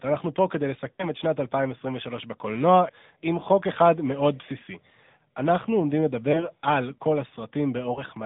אנחנו פה כדי לסכם את שנת 2023 בקולנוע עם חוק אחד מאוד בסיסי. אנחנו עומדים לדבר על כל הסרטים באורך